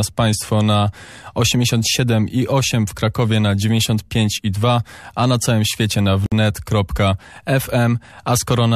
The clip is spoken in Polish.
nas Państwo na 87 i 8, w Krakowie na 95 i 2, a na całym świecie na wnet.fm. A skoro